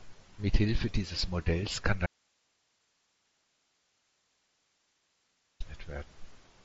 Mit Hilfe dieses Modells kann dann berechnet werden.